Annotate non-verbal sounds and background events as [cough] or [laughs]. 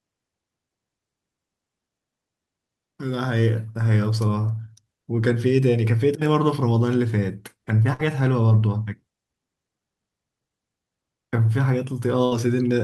[laughs] ده حقيقه ده حقيقه بصراحه وكان في ايه تاني كان في ايه تاني برضه في رمضان اللي فات كان في حاجات حلوه برضه على فكرة. كان في حاجات لطيفه اه سيدي الناس